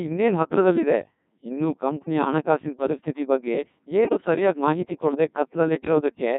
ಇನ್ನೇನ್ ಹತ್ರದಲ್ಲಿದೆ. ಇನ್ನೂ ಕಂಪ್ನಿಯ ಹಣಕಾಸಿನ್ ಪರಿಸ್ಥಿತಿ ಬಗ್ಗೆ ಏನೂ ಸರ್ಯಾಗ್ ಮಾಹಿತಿ ಕೊಡ್ದೇ ಕತ್ಲಲ್ಲಿಟ್ಟಿರೋದ್ಕೆ